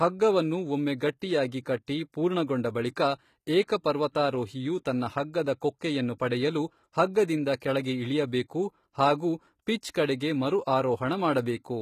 ಹಗ್ಗವನ್ನು ಒಮ್ಮೆ ಗಟ್ಟಿಯಾಗಿ ಕಟ್ಟಿ ಪೂರ್ಣಗೊಂಡ ಬಳಿಕ, ಏಕ ಪರ್ವತಾರೋಹಿಯು ತನ್ನ ಹಗ್ಗದ ಕೊಕ್ಕೆಯನ್ನು ಪಡೆಯಲು ಹಗ್ಗದಿಂದ ಕೆಳಗೆ ಇಳಿಯಬೇಕು ಹಾಗೂ ಪಿಚ್ ಕಡೆಗೆ ಮರು ಆರೋಹಣ ಮಾಡಬೇಕು.